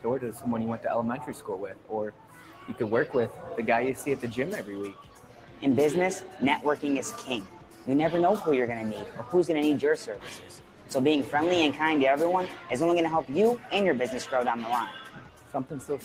door to someone you went to elementary school with, or you could work with the guy you see at the gym every week. In business, networking is king. You never know who you're gonna need or who's gonna need your services. So being friendly and kind to everyone is only gonna help you and your business grow down the line. Something so